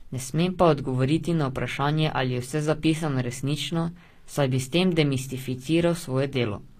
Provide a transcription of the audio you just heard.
Ne smem pa odgovoriti na vprašanje, ali je vse zapisano resnično, saj bi s tem demistificiral svoje delo.